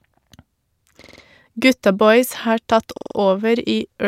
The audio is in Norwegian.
Gutta boys har tatt over i